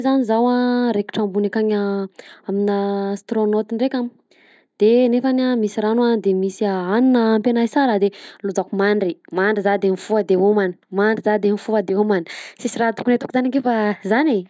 zany zaho raikitra ambony akany amina astronaute ndreka de nefany a misy rano a de misy hanina ampy anahy sara de lozako mandry mandry zah de mifoha de homana ,mandry zah de mifoha de homana sisy raha tokony ataoko zany ange fa zany e.